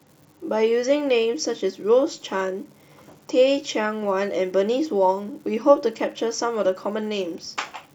by using names such as Rose Chan Teh Cheang Wan and Bernice Wong we hope to capture some of the common names